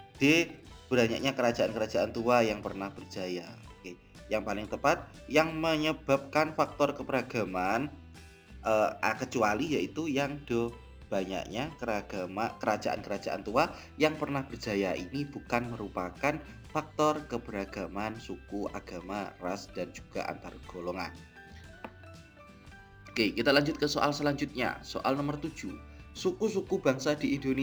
D. Beranyaknya kerajaan-kerajaan tua yang pernah berjaya. Oke, okay. yang paling tepat yang menyebabkan faktor keberagaman uh, kecuali yaitu yang do banyaknya kerajaan-kerajaan tua yang pernah berjaya ini bukan merupakan faktor keberagaman suku, agama, ras, dan juga antar golongan. Oke, kita lanjut ke soal selanjutnya. Soal nomor 7. Suku-suku bangsa di